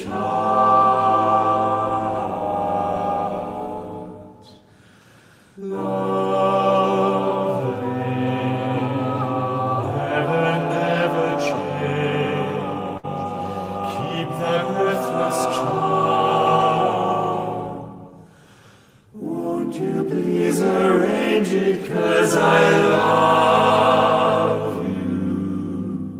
arrange it cause I love you